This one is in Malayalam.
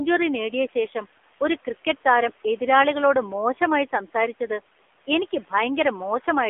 സെഞ്ച്വറി നേടിയ ശേഷം ഒരു ക്രിക്കറ്റ് താരം എതിരാളികളോട് മോശമായി സംസാരിച്ചത് എനിക്ക് ഭയങ്കര മോശമായിട്ട്